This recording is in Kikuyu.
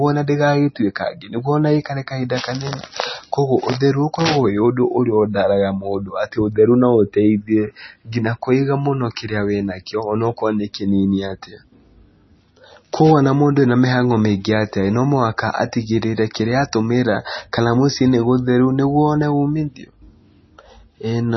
ona ndĩgagĩtuĩkange nĩguo ona ĩikare kahinda kanene, kuoguo ũtheru ũkoragwo wĩ ũndũ ũrĩa ndaraaga mũndũ, atĩ ũtheru no ũteithie nginya kũiga mũno kĩrĩa wĩnakĩo onokorwo nĩ kĩnini atĩa, kuoguo ona mũndũ ena mĩhango mĩingĩ atĩa-ĩ, no mũhaka atigĩrĩre kĩrĩa atũmĩra kana mũciĩ nĩ gũtheru nĩguo one umithio, na